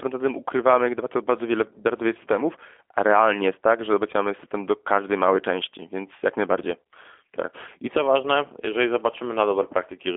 frontendem ukrywamy bardzo wiele, bardzo wiele systemów, a realnie jest tak, że obecnie mamy system do każdej małej części, więc jak najbardziej. Tak. I co ważne, jeżeli zobaczymy na dobre praktyki, jeżeli